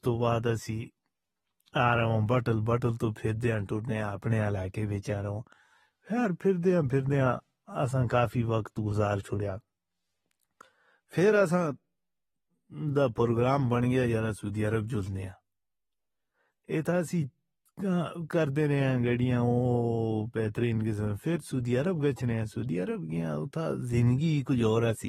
اُسکو بعد سی آ رہا ہوں بوتل بوتل تو پھر دے اپنے ایلے کے بیچارا ہوں پھر پھر دے آ پھر دے آ کافی وقت گزار چھُڑا۔ پھر ایسا دی پروگرام بن گیا۔ یارا سدی ارب جھولنے آ ایسا سی کرتے رہے ہیں گاڑیاں وو بہترین کے وقت پھر سدی ارب گچھنے آیا سدی ارب گیا، وو تھا زندگی کچھ اور ایسی۔